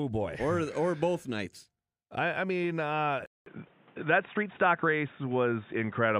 boy! Or or both nights. I, I mean, uh, that street stock race was incredible,